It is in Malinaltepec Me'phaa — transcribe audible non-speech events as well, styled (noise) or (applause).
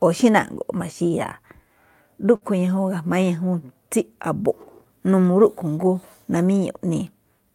o xí na̱ꞌngo̱ꞌ ma̱xíyaa̱, rúꞌkhue̱n ñajuun ga̱jma̱á ñajuun tsí a̱bo̱ꞌ, (noise) n (hesitation) uu rúꞌkhue̱n jngó, namíñuꞌ iꞌnii̱.